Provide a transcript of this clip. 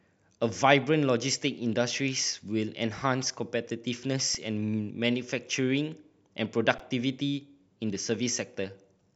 a vibrant logistic industries will enhance competitiveness in manufacturing and productivity in the service sector